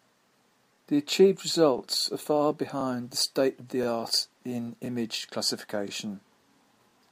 The achieved results are far behind the state-of-the-art in image classification.